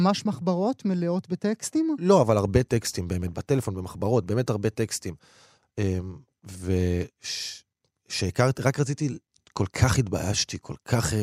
ממש מחברות מלאות בטקסטים? לא, אבל הרבה טקסטים באמת, בטלפון, במחברות, באמת הרבה טקסטים. אמ, ושהכרתי, רק רציתי, כל כך התביישתי, כל כך